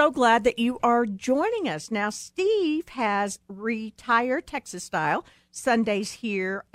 glad that you are joining us. Now, Steve has retired Texas Style Sundays here